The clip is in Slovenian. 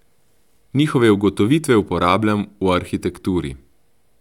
Njihove ugotovitve uporabljam v arhitekturi.